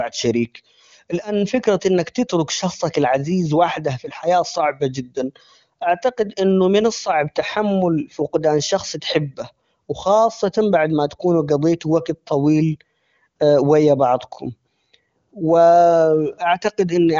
بعد شريكي؛ لأن فكرة إنك تترك شخصٍك العزيزٍ وحده في الحياة صعبةٌ جدًا، أعتقد أنه من الصعب تحمُّل فقدان شخصٍ تحبه، و خاصةً بعد ماتكونوا جضيتوا وقت طويل ويا بعضكم ،وأعتقد أنني